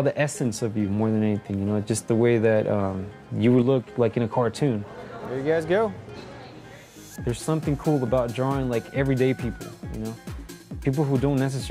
the essence of you more than anything, you know, just the way that um, you would look like in a cartoon. There you guys go. There's something cool about drawing like everyday people, you know? people who don't necessarily